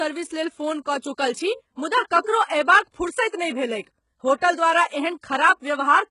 Service लेल phone कऽ चुकल छी मुदा ककरो अयबाक फुरसति नहि भेलैक। होटल द्वारा एहन खराब व्यवहार